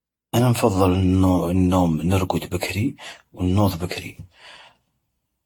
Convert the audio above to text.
انا نفضل النو-النوم نرقد بكري ونوض بكري.